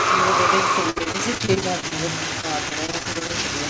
मेरे बेटे की तबीयत से ठीक है बहुत रहा है